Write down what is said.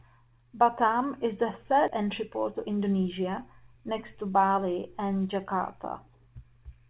Batam is the third entry port to Indonesia next to Bali and Jakarta.